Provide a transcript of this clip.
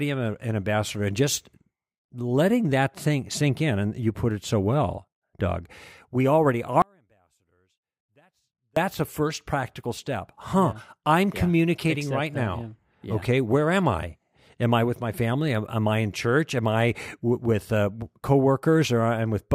am a, an ambassador, and just letting that thing sink in. And you put it so well, Doug. We already are that's a first practical step, huh? Yeah. I'm yeah. communicating Except right that, now. Yeah. Okay, where am I? Am I with my family? Am, am I in church? Am I w- with uh, coworkers or I'm with